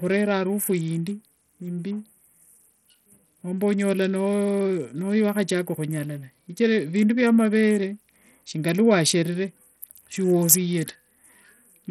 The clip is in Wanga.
khurera arufu indi imbi nomba onyola niwakhachaka khunyalala, shichira vindu vya mavere shingilwa washerere shiwosie taa,